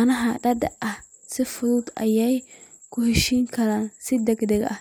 Lammaanaha da'da ah si fudud ayay u heshiin karaan si degdeg ah.